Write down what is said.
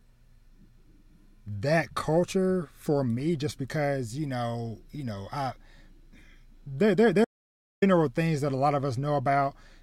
that culture for me just because you know you know i there, there there's general things that a lot of us know about